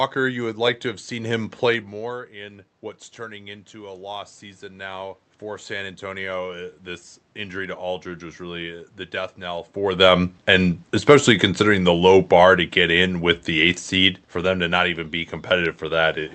Walker, you would like to have seen him play more in what's turning into a lost season now for San Antonio. Uh, this injury to Aldridge was really uh, the death knell for them, and especially considering the low bar to get in with the eighth seed, for them to not even be competitive for that